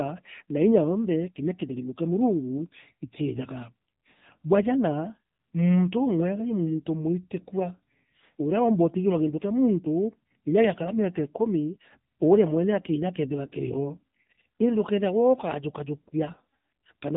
na inya yoonthe kinya kitharimo kia Murungu ikiijaga. Bwa janaa, muuntu uumwega i muntu mwitikua uria oomba utigirwa kintu kia muntu inya giakara miaka ikumi, urea mwene akiija akeethira kirio. Iindi ukethirwa kuukaajukiajukia kana